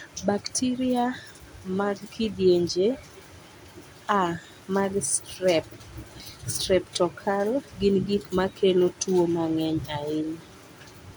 Bakteria mag kindieny A mag strep (streptokokal) gin gik ma kelo tuo mang�eny ahinya.